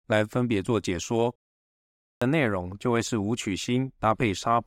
来分别做解说。的内容就会是武曲星搭配杀